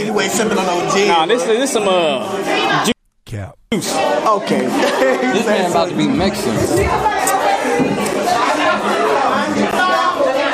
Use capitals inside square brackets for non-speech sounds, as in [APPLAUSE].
you ain't sipping on OG. Nah, this, this is some, uh, juice. Cap. Juice. Okay. [LAUGHS] this man about to be Mexican.